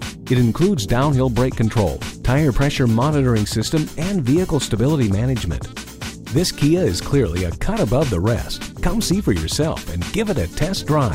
It includes downhill brake control, tire pressure monitoring system, and vehicle stability management. This Kia is clearly a cut above the rest. Come see for yourself and give it a test drive.